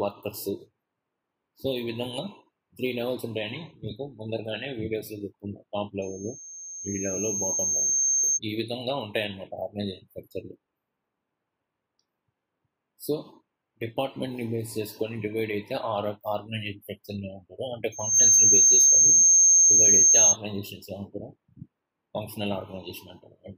workers so ఈ విధంగా three levels ఉంటాయని మీకు ముందరగానే వీడియోస్ చెప్తున్నా top level middle level bottom level so ఈ విధంగా ఉంటాయన్నమాట ఆర్గనైజేషన్ స్ట్రక్చర్లు సో డిపార్ట్మెంట్ని బేస్ చేసుకొని డివైడ్ అయితే ఆర్ ఆర్గనైజేషన్ స్ట్రక్చర్నే ఉంటారు అంటే ఫంక్షన్స్ని బేస్ చేసుకొని డివైడ్ అయితే ఆర్గనైజేషన్స్ ఉంటారు ఫంక్షనల్ ఆర్గనైజేషన్ అంటారు అంటే